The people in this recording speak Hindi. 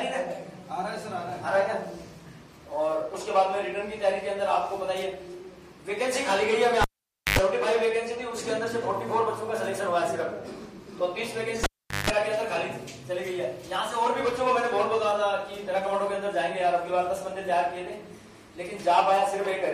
नहीं आ रहा है सर आ रहा है आ रहा है क्या और उसके बाद में रिटर्न की तैयारी के अंदर आपको बताइए वैकेंसी खाली गई है मैं सेवेंटी फाइव वैकेंसी थी उसके अंदर से फोर्टी फोर बच्चों का सिलेक्शन हुआ है सिर्फ तो तीस वैकेंसी पेड़ा के अंदर खाली चली गई है यहाँ से और भी बच्चों को मैंने बहुत बताया था कि तेरा कमांडो के अंदर जाएंगे यार अगली बार दस बंदे तैयार किए थे लेकिन जा पाया सिर्फ एक